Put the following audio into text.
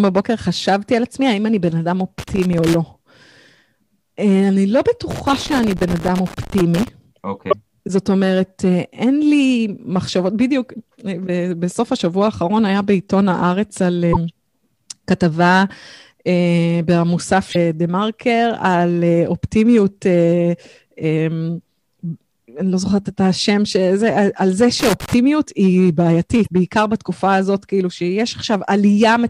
בבוקר חשבתי על עצמי האם אני בן אדם אופטימי או לא. אה, אני לא בטוחה שאני בן אדם אופטימי. אוקיי. Okay. זאת אומרת, אה, אין לי מחשבות, בדיוק אה, בסוף השבוע האחרון היה בעיתון הארץ על כתבה במוסף דה מרקר על אופטימיות אני לא זוכרת את השם שזה, על, על זה שאופטימיות היא בעייתית, בעיקר בתקופה הזאת, כאילו שיש עכשיו עלייה